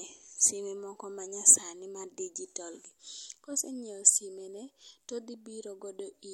sime moko manya sani ma digital gi. Kosenyiewo sime ni todhi biro